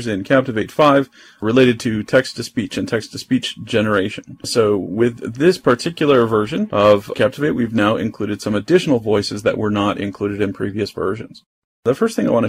in Captivate 5 related to text-to-speech and text-to-speech generation. So with this particular version of Captivate, we've now included some additional voices that were not included in previous versions. The first thing I want to